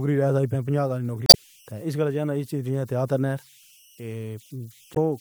نوکری لے جائیے۔ میں پنجاب آنی نوکری تو اِس بار جانا چاہتے ہیں۔ یہ دیکھو